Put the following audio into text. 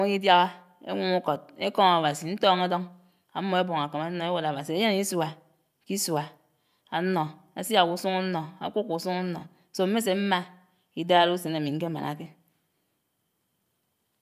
edidáigá, éwóñ ukód, ékóm Áwásí ñntóñó édóñ ámmó ébóñ ákám énnó éwó l'Áwásí álián ísuá k'ísuá ánnó, ásiák usuñ ánnó, ákukó usuñ ánnó, so mmé sémmá ídárá usén ámi ñkemáná ké.